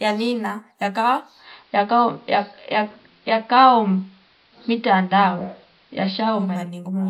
yanina yakawa- yakawa ya- ya- ya- yakaom mitandao yashaomba ni ngumu